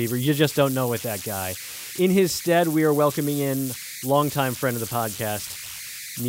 Bieber. You just don't know with that guy. In his stead, we are welcoming in longtime friend of the podcast, Neil